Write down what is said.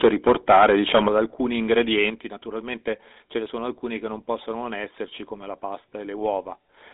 riportare, diciamo, da alcuni ingredienti. Naturalmente ce ne sono alcuni che non possono non esserci, come la pasta e le uova.